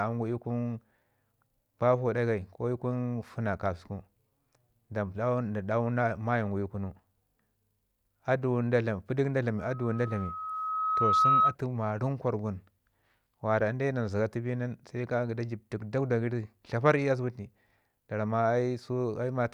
aam gu ikun bafu dagai ko i kun funa kasau da mpa na da ɗawuna mayim gu i kunu paiɗak nin da dlami aduwau nin da dlami pidək nin da dlami. Toh sun atu marəm kwargun wara in de nən zəga tu bi nin se ka ki da jibi tək dagwɗa gəri tlaparr ii asbiti da ramma ai su matkam